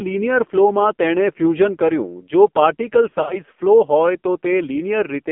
linear ફ્લોમાં તેણે fusion કર્યું જો પાર્ટિકલ સાઈઝ ફ્લો હોય તો તે લીનીયર રીતે